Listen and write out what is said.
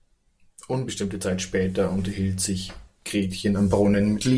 Unbestimmte Zeit später unterhält sich Gretchen "am Brunnen" mit